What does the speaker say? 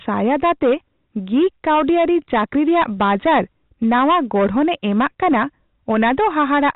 ᱥᱟᱸᱭᱟᱫᱽ ᱟᱛᱮ ᱜᱤᱜ ᱠᱟᱹᱣᱰᱤᱟᱹᱨᱤ ᱪᱟᱹᱠᱨᱤ ᱨᱮᱭᱟᱜ ᱵᱟᱡᱟᱨ ᱱᱟᱶᱟ ᱜᱚᱲᱦᱚᱱᱮ ᱮᱢᱟᱜ ᱠᱟᱱᱟ ᱚᱱᱟ ᱫᱚ ᱦᱟᱦᱟᱲᱟᱼᱟᱱᱟᱜ